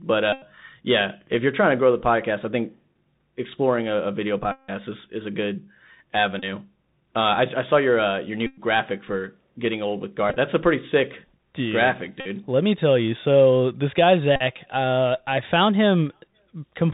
But uh, yeah, if you're trying to grow the podcast, I think exploring a, a video podcast is, is a good avenue. Uh, I, I, saw your uh, your new graphic for getting old with Garth. That's a pretty sick dude, graphic, dude. Let me tell you. So this guy Zach, uh, I found him